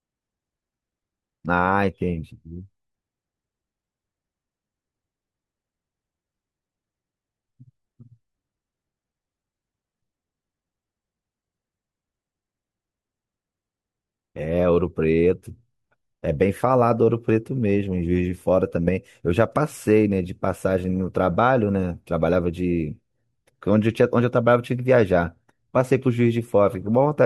Ah, entendi. É, Ouro Preto. É bem falado Ouro Preto mesmo, em Juiz de Fora também. Eu já passei, né, de passagem no trabalho, né? Trabalhava de que Onde eu tinha, onde eu trabalhava, eu tinha que viajar. Passei pro Juiz de Fora, fiquei com boa vontade